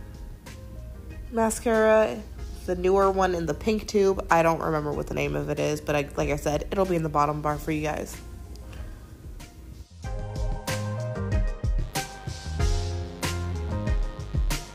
mascara the newer one in the pink tube. I don't remember what the name of it is, but I, like I said, it'll be in the bottom bar for you guys.